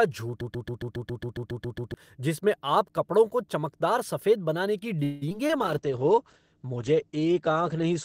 झूठा जिसमें आप कपड़ों को चमकदार सफ़ेद बनाने की डींगें मारते हो, मुझे एक आँख नहीं